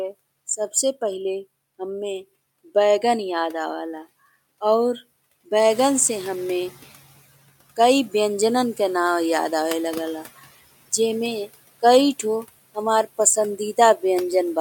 सबसे पहिले हम्मे बैगन याद आवेला और बैगन से हम्मे कई व्यंजनन के नाम याद आवे लागेला। जेमें कई थू हमार पसंदीदा व्यंजन